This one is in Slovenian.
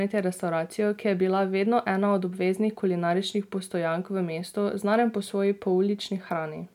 restavracijo, ki je bila vedno ena od obveznih kulinaričnih postojank v mestu, znanem po svoji poulični hrani.